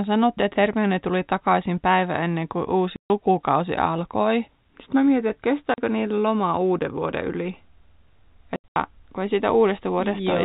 sanottiin, että Hermione tuli takaisin päivä ennen kuin uusi lukukausi alkoi, sitten mä mietin, että kestääkö niillä loma uuden vuoden yli. Että kun ei siitä uudesta vuodesta Joo. ole